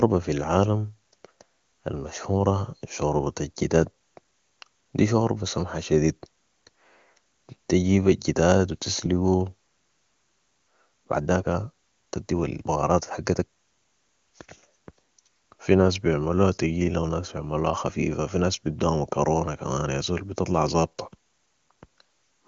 في العالم المشهورة شوربة الجداد. دي شوربة سمحة شديد ، تجيب الجداد و تسلقو بعداك تديهو البهارات حقتك ، في ناس بيعملوها تقيلة وناس بيعملوها خفيفة في ناس بيدوها مكرونا كمان يا زول بتطلع ظابطة،